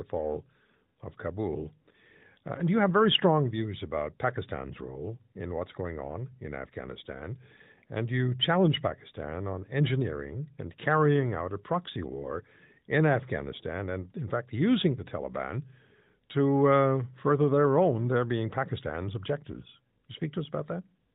Fall of Kabul. Uh, and you have very strong views about Pakistan's role in what's going on in Afghanistan. And you challenge Pakistan on engineering and carrying out a proxy war in Afghanistan and, in fact, using the Taliban to uh, further their own, there being Pakistan's objectives. you speak to us about that?